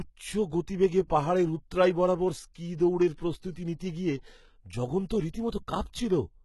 উচ্চ গতিবেগে পাহাড়ের উৎরাই বরাবর স্কি দৌড়ের প্রস্তুতি নিতে গিয়ে জগন তো রীতিমতো কাঁপছিল।